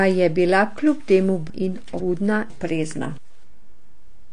je bila kljub temu budna in oprezna.